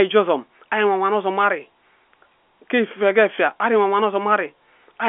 je ozom ari wawana ozom ari ke efia ari wabuana ozom ari ari